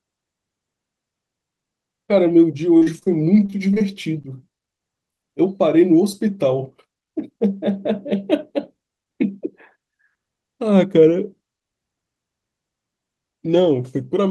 Cara, meu dia hoje foi muito divertido. Eu parei no hospital. Ah, cara, não, foi puramente